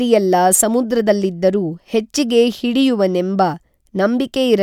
ರಾತ್ರಿಯೆಲ್ಲಾ ಸಮುದ್ರದಲ್ಲಿದ್ದರೂ ಹೆಚ್ಚಿಗೇ ಹಿಡಿಯುವೆನೆಂಬ ನಂಬಿಕೆ